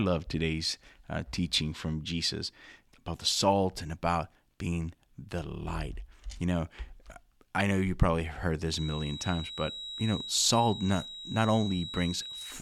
love today's uh, teaching from Jesus about the salt and about being the light. You know, I know you probably heard this a million times, but you know, salt not not only brings